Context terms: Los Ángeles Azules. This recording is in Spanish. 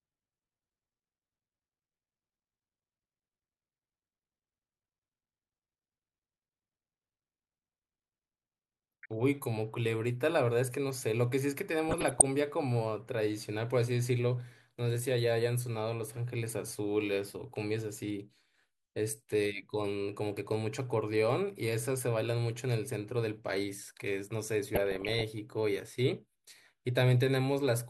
Uy, como culebrita, la verdad es que no sé. Lo que sí es que tenemos la cumbia como tradicional, por así decirlo. No sé si allá hayan sonado Los Ángeles Azules o cumbias así, este, con, como que con mucho acordeón, y esas se bailan mucho en el centro del país, que es, no sé, Ciudad de México y así. Y también tenemos las